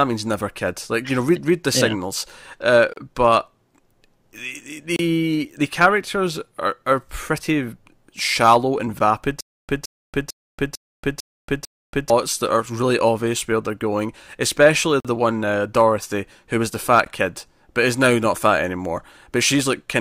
means never kid. Like you know, read read the yeah. signals. Uh, but the, the characters are are pretty shallow and vapid plots that are really obvious where they're going, especially the one uh, Dorothy, who was the fat kid, but is now not fat anymore. But she's like kind